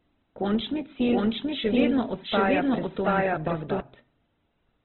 Končni cilj še vedno ostaja prestolnica Bagdad.